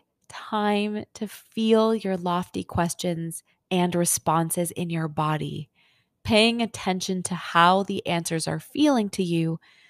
time to feel your lofty questions and responses in your body. Paying attention to how the answers are feeling to you